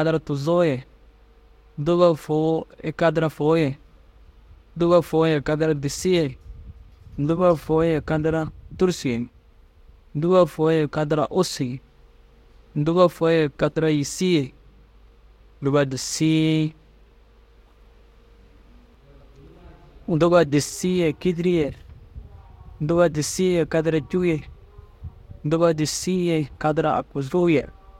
kadara tuzoo ye, dûba fôu ye kadara fôu ye, dûba fôu ye kadara disii ye, dûba fôu ye kadara tûrusu ye, dûba fôu ye kadara ussu ye, dûba fôu ye kadara yîsii ye, dûba disii. Dûba disii ye kîdiri ye, dûba disii ye kadara cûu ye, dûba disii kadara aguzuu ye.